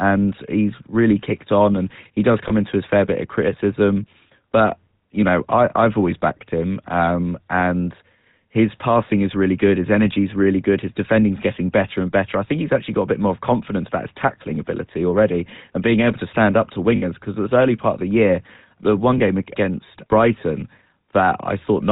and he's really kicked on, and he does come into his fair bit of criticism. But, you know, I, have always backed him. Um, and his passing is really good, his energy is really good, his defending's getting better and better. I think he's actually got a bit more of confidence about his tackling ability already and being able to stand up to wingers because this early part of the year, the one game against Brighton that I thought